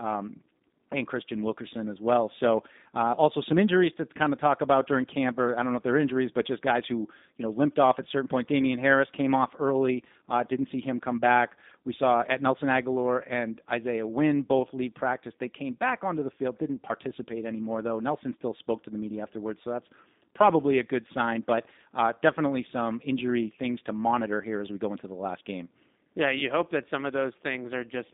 Um, and Christian Wilkerson as well. So, uh, also some injuries to kind of talk about during camp, or I don't know if they're injuries, but just guys who you know limped off at certain point. Damien Harris came off early, uh, didn't see him come back. We saw at Nelson Agholor and Isaiah Wynn both leave practice. They came back onto the field, didn't participate anymore though. Nelson still spoke to the media afterwards, so that's probably a good sign. But uh, definitely some injury things to monitor here as we go into the last game. Yeah, you hope that some of those things are just